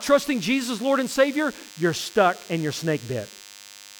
trusting Jesus, Lord and Savior, you're stuck in your snake bit